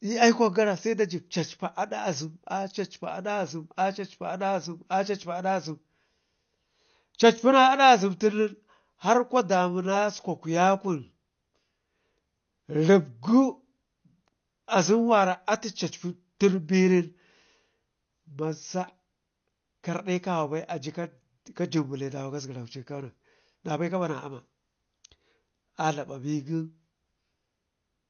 l'aikwak gara se da jib cacpa azem a cacpa azem a cacpa ada azem acacpa ada azem cacpina ada azem tun nen har kwaɗamina sukwakya kun, ribgu azem wara atu cacpi tun benin maza karde kawabai aji ka jimbile dawa gasgaraucin nabai kabana amma a dlamba be gon